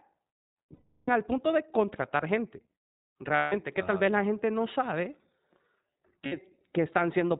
al punto de contratar gente. Realmente, que tal vez la gente no sabe que, están siendo